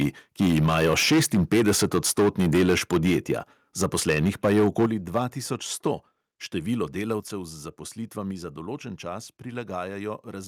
ki imajo šestinpetdesetodstotni delež podjetja, zaposlenih pa je okoli dva tisoč sto – število delavcev z zaposlitvami za določen čas prilagajajo